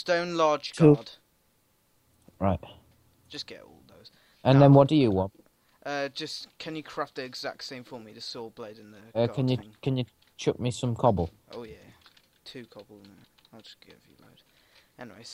Stone large tool... guard. Right. Just get all those. And now, then what do you want? Uh, just can you craft the exact same for me, the sword blade and the. Uh, can you can you chuck me some cobble? Oh yeah, two cobble. there. I'll just give you load. Anyway,